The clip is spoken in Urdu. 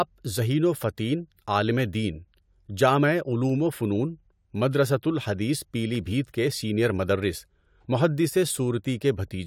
ذہین و فطین عالمِ دین، جامعِ علوم و فنون، مدرسۃ الحدیث پیلی بھیت کے سینئر مدرس، محدثِ سورتی کے بھتیجے